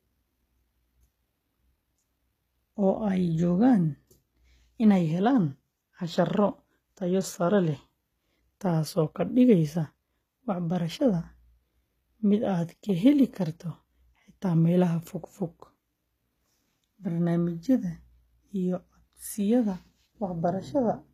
oo ay joogaan inay helaan casharro tayo sare leh, taasoo ka dhigaysa waxbarashada mid la heli karo xitaa meelaha fogfog. Barnaamijyada iyo codsiyada waxbarasho